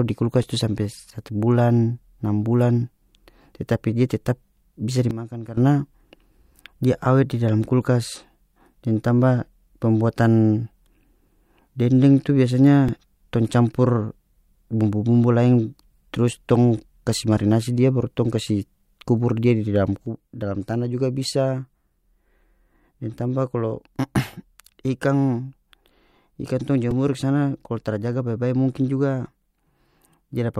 di kulkas tu sampe satu bulan enam bulan tetapi dia tetap bisa dimakan karna dia wet di dalam kulkas deng tamba pembuatan dendeng tu biasanya tong campur bumbu-bumbu laeng trus tong kasi marinasi dia baru tong kasi kubur dia di dalam dalam tana juga bisa deng tamba kalo ikang ikan tong jemur kasana kalu tara jaga bae-bae mungkin juga dia dapa